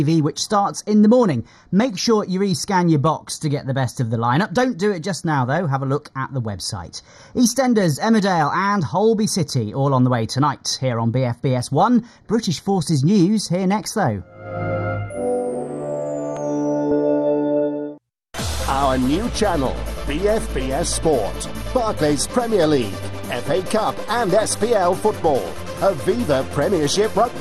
TV, which starts in the morning. Make sure you re-scan your box to get the best of the lineup. Don't do it just now, though. Have a look at the website. EastEnders, Emmerdale, and Holby City all on the way tonight here on BFBS One. British Forces News here next, though. Our new channel, BFBS Sport, Barclays Premier League, FA Cup and SPL football, Aviva Premiership Rugby,